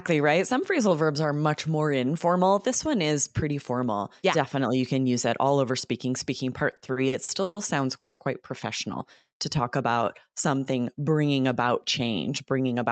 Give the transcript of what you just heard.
right. Some phrasal verbs are much more informal. This one is pretty formal. Yeah. Definitely, you can use it all over speaking. Speaking part three, it still sounds quite professional to talk about something bringing about change, bringing